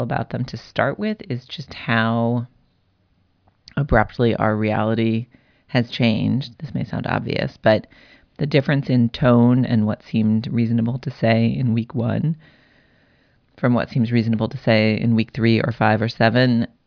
about them to start with is just how abruptly our reality has changed. This may sound obvious, but the difference in tone and what seemed reasonable to say in week one from what seems reasonable to say in week three or five or seven